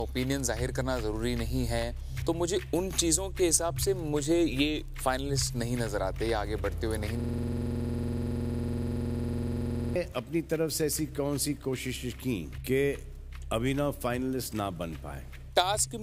opinion जाहिर करना ज़रूरी नहीं है तो मुझे उन चीज़ों के हिसाब से मुझे ये फाइनलिस्ट नहीं नज़र आते या आगे बढ़ते हुए नहीं अपनी तरफ से ऐसी कौन सी कोशिश की कि अभिनव फाइनलिस्ट ना बन पाए टास्क